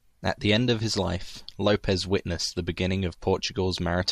At the end of his life, Lopes witnessed the beginning of Portugal's maritime